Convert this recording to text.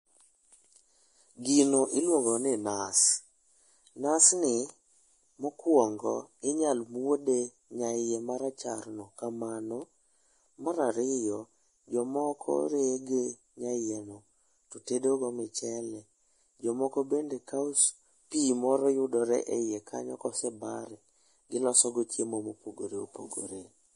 Gino ilwongo ni nas, nas ni mokwongo inyal muode nya iye marachar no kamano mar ariyo jok moko rege nya iye no to tedo go michele jomoko bende kawo pi moro yudore e iye kanyo ka osebare gi iloso go chiemo ma opogore opogore